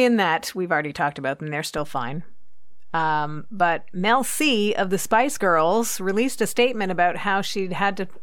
In that, we've already talked about them. They're still fine. Um, but Mel C of the Spice Girls released a statement about how she'd had to